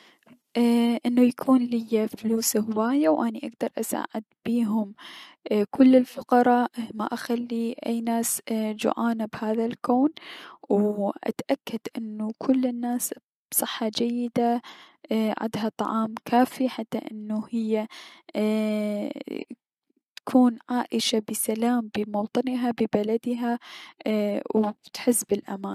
اي انو يكون ليا فلوس هواية و اني اكدر اساعد بيهم كل الفقراء ما اخلي اي- ناس جوعانة بهذا الكون، و اتأكد انو كل الناس بصحة جيدة اي عدها طعام كافي حتى انو هي تكون عائشة بسلام بموطنها ببلدها اي- و تحس بلأمان.